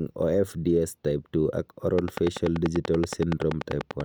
OFDS type 2 ak oral facial digital syndrome type